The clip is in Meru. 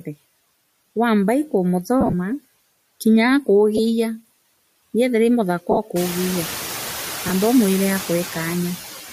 waamba ii kumuthoma kinya akugiyia ngeethira ii muthakokugiyia aambomwire akwee koanya